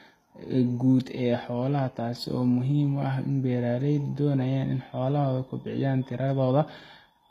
guud ee xoolaha taas oo muhiim u ah beeraleyda doonaya inay xoolahooda kobciyaan tiradooda